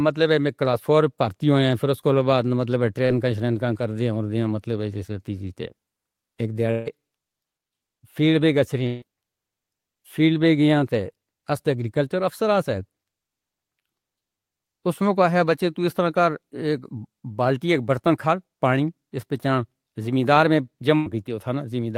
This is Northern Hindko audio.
مطلب ہے میں کلاس فور بھارتی ہویا۔ پھر اس دے بعد نہ مطلب ٹرین دی شریں دا کر دتا۔ مطلب جیسے اک دھیان فیلڈ وچ چلی گئی تاں اٹیک ڈی کلچر افسر جیسے۔ اس وچ دے بچے تاں ایس طرح دا اک بالٹی برتن کھا۔ پانی اس تے چار زمینداراں نے جما کیتی سی۔ نہ زمیندار